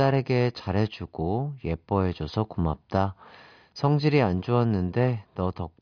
딸에게 잘해주고 예뻐해줘서 고맙다. 성질이 안 좋았는데 너 덕분에